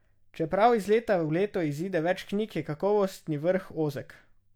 Čeprav iz leta v leto izide več knjig, je kakovostni vrh ozek.